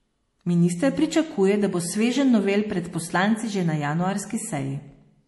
Minister pričakuje, da bo sveženj novel pred poslanci že na januarski seji.